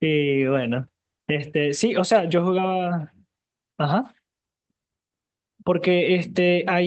Y bueno, este, sí, o sea, yo jugaba, ajá, porque este, ahí